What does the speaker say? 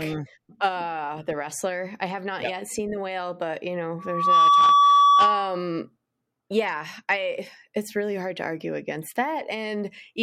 mm-hmm. uh the wrestler. I have not yet seen the whale, but you know, there's a lot of talk. Um yeah, I it's really hard to argue against that. And